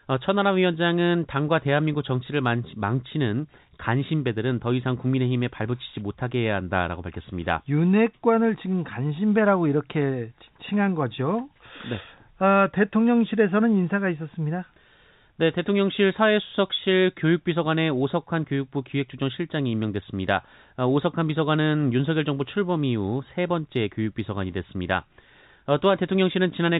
어, 천하람 위원장은 당과 대한민국 정치를 망치는 간신배들은 더 이상 국민의힘에 발붙이지 못하게 해야 한다라고 밝혔습니다. 윤핵관을 지금 간신배라고 이렇게 칭한 거죠. 네. 어, 대통령실에서는 인사가 있었습니다. 네, 대통령실 사회수석실 교육비서관에 오석환 교육부 기획조정실장이 임명됐습니다. 아, 오석환 비서관은 윤석열 정부 출범 이후 세 번째 교육비서관이 됐습니다. 어, 또한 대통령실은 지난해